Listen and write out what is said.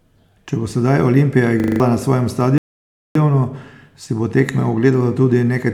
Če bo sedaj Olimpija igrala na svojem stadionu, si bo tekme ogledalo tudi nekaj